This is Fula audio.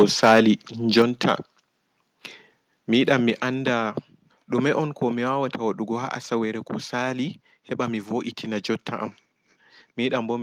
saali jonta mi yiɗan mi anda ɗume on komi wawa ta waɗugo ha asawere ko saali heɓa mi woitina jotta am mi yiɗan bo